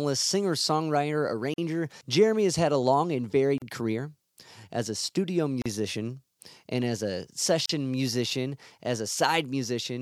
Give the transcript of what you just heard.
singer, songwriter, arranger. Jeremy has had a long and varied career as a studio musician and as a session musician, as a side musician,